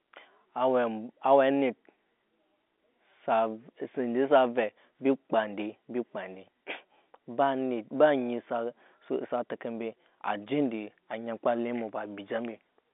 awe anii ende sa vɛ mb kpaa ende mbi we kpaa ende ba anyi sa teke mbe a je ende na ba lee ndo ba ebija ni